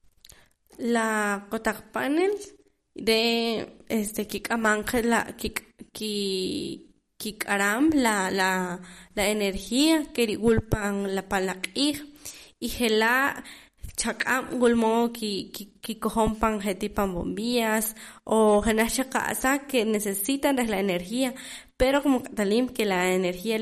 Laa kotaq panel ree' este kik'amam qa la kik'am kii kiik'aram laa la energía ke riwula pan pan la q'iij y je'laa chaq'ab' wulmood ki kikojom pan je'tii pan bombillas o janaj cha qa'sa ke necesitan reh la energía pero como qat'aliim ke la energía